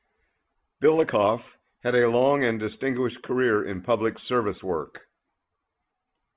Billikopf had a long and distinguished career in public service work.